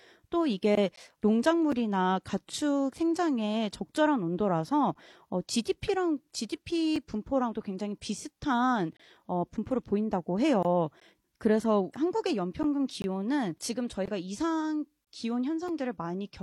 또 이게 농작물이나 가축 생장에 적절한 온도라서 어, GDP랑 GDP 분포랑도 굉장히 비슷한 어, 분포를 보인다고 해요. 그래서 한국의 연평균 기온은 지금 저희가 이상 기온 현상들을 많이